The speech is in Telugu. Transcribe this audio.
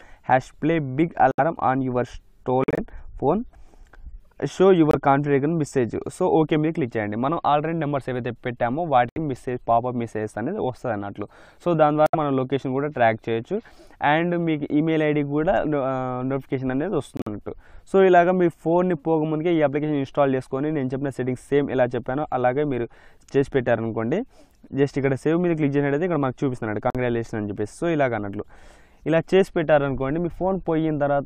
hash play big alarm on your stolen phone show your configuration message so okay మీద క్లిక్ చేయండి మనం ఆల్రెడీ నెంబర్స్ ఏవైతే పెట్టామో వాటికి మెసేజ్ పాపప్ మెసేజ్ అనేది వస్తుంది అన్నట్లు సో దాని ద్వారా మనం లొకేషన్ కూడా ట్రాక్ చేయొచ్చు అండ్ మీకు ఈమెయిల్ ఐడి కూడా నోటిఫికేషన్ అనేది వస్తుంది అన్నట్టు సో ఇలాగ మీ ఫోన్ని పోకముందుకే ఈ అప్లికేషన్ ఇన్స్టాల్ చేసుకొని నేను చెప్పిన సెట్టింగ్స్ సేమ్ ఎలా చెప్పానో అలాగే మీరు చేసి పెట్టారనుకోండి జస్ట్ ఇక్కడ సేవ్ మీద క్లిక్ చేసినట్టయితే ఇక్కడ మాకు చూపిస్తున్నాడు కంగ్రాచులేషన్ అని చెప్పేసి సో ఇలాగ అన్నట్లు ఇలా చేసి పెట్టారనుకోండి మీ ఫోన్ పోయిన తర్వాత